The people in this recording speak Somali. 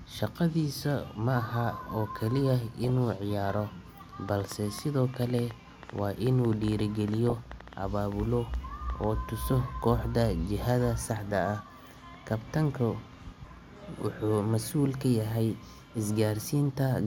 Shaqadiisu ma aha oo kaliya inuu ciyaaro, balse sidoo kale waa inuu dhiirrigeliyo, abaabulo, oo tuso kooxda jihada saxda ah. Kabtanku wuxuu masuul ka yahay isgaarsiinta